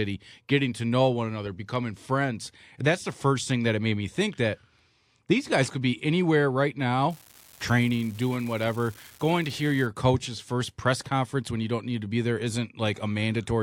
getting to know one another, becoming friends. And that's the first thing that it made me think that these guys could be anywhere right now training, doing whatever. Going to hear your coach's first press conference when you don't need to be there isn't like a mandatory